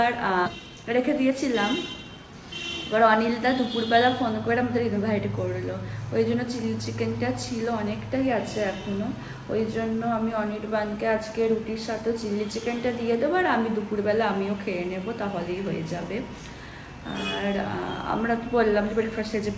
রেখে দিয়েছিলাম এবার অনিলদা দুপুরবেলা ফোন করে আমাদের ইনভাইট করলো ওই জন্য চিলি চিকেনটা ছিল অনেকটাই আছে এখনও ওই জন্য আমি অনির্বাণকে আজকে রুটির সাথে চিলি চিকেনটা দিয়ে দেবো আর আমি দুপুরবেলা আমিও খেয়ে নেব তাহলেই হয়ে যাবে আর আমরা তো বললাম যে ব্রেকফাস্টে যে